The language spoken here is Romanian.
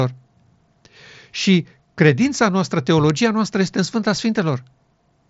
Și credința noastră, teologia noastră este în Sfânta Sfintelor.